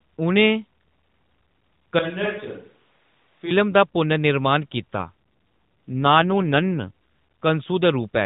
उʼनें कन्नड़ च फिल्म दा पुनर्निर्माण कीता नानु नन्न कनसु दे रूपै